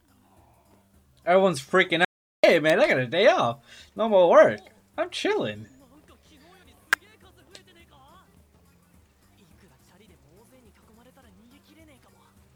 Everyone's freaking out. hey man, I got a day off. No more work. I'm chilling.